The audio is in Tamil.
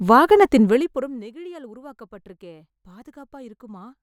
வாகனத்தின் வெளிபுறம் நெகிழியால் உருவாக்கபட்டிருக்கே, பாதுகாப்பா இருக்குமா?